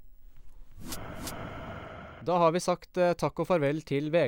det. Da har vi sagt eh, takk og farvel til